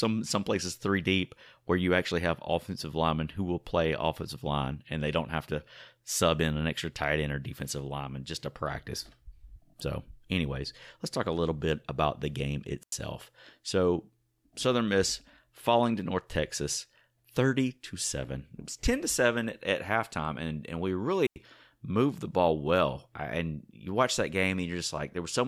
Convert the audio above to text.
some some places three deep where you actually have offensive linemen who will play offensive line and they don't have to sub in an extra tight end or defensive lineman just to practice. So, anyways, let's talk a little bit about the game itself. So, Southern Miss falling to North Texas 30 to 7. It was 10 to 7 at, at halftime and and we really Move the ball well. And you watch that game and you're just like, there were so